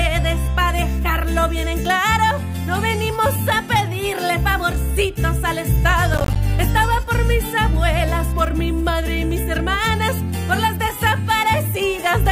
paredes para dejarlo bien en claro. No venimos a pedirle favorcitos al Estado. Estaba por mis abuelas, por mi madre y mis hermanas, por las desaparecidas